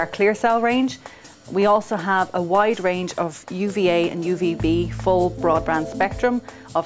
our clear cell range. We also have a wide range of UVA and UVB full broadband spectrum of